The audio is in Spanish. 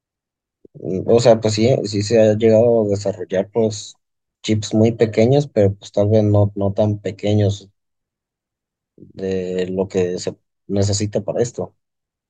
mm, o sea, pues sí, sí se ha llegado a desarrollar pues chips muy pequeños, pero pues tal vez no, no tan pequeños de lo que se necesita para esto.